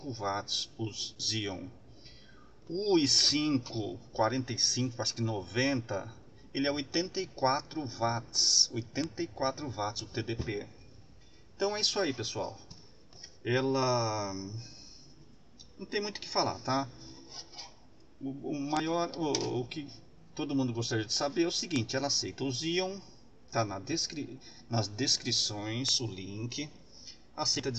watts o íon. O i5 45, acho que 90, ele é 84 watts, 84 watts o TDP. Então é isso aí, pessoal. Ela hum, não tem muito o que falar, tá? O, o maior, o, o, que todo mundo gostaria de saber é o seguinte: ela aceita o Xeon, tá na descri, nas descrições o link. Aceita